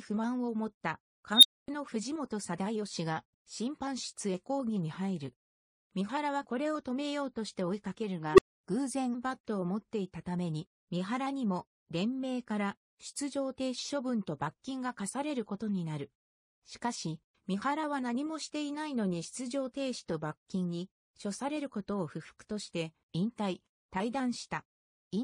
不満を持った、監の藤本貞義が、審判室へ抗議に入る。三原はこれを止めようとして追いかけるが、偶然バットを持っていたために、三原にも連盟から出場停止処分と罰金が課されることになる。しかし、三原は何もしていないのに出場停止と罰金に処されることを不服として引退、退団した。引